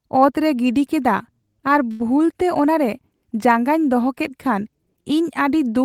ᱚᱛ ᱨᱮ ᱜᱤᱰᱤ ᱠᱮᱫᱟ ᱟᱨ ᱵᱷᱩᱞᱛᱮ ᱚᱱᱟᱨᱮ ᱡᱟᱸᱜᱟᱧ ᱫᱚᱦᱚ ᱠᱮᱫ ᱠᱷᱟᱱ ᱤᱧ ᱟᱹᱰᱤ